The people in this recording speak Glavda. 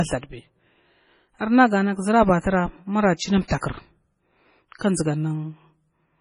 thadbi amagana kʒrabatra ma chimam takra kdʒgan